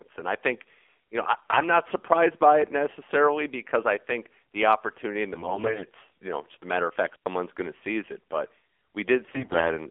and i think you know, I, am not surprised by it necessarily because I think the opportunity in the moment, it's, you know, just a matter of fact, someone's going to seize it. But we did see Brad and,